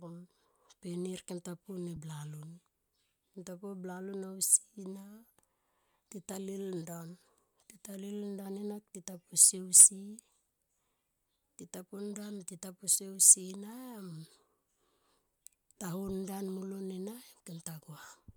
Lon pe nir kem ta po ne blalon kem ta po blalom ausi na tita lil ndan. tita lil nden ena tita posie gusi tita po ndan ta posie ausi na em ta no ndan molon en kem ta sua.